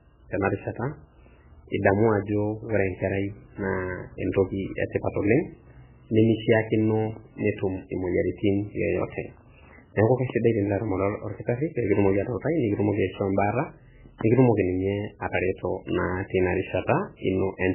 tenarishata, idamu ajo ore enkerai naa entoki etipat oleng' nemeishiakino netum imoyiaritin yoyote. Neeku kaisidai tenilo atumore olkitarri peekitumoki atuutai nikitumoki aishoo embaata, nikitumoki ninye atareto naa teina rishata ino